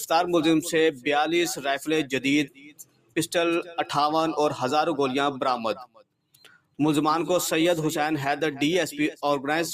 गिरफ्तार मुलिम से बयालीस राइफलें जदीद पिस्टल अठावन और हज़ारों गोलियां बरामद मुलजमान को सैयद हुसैन हैदर डीएसपी ऑर्गेनाइज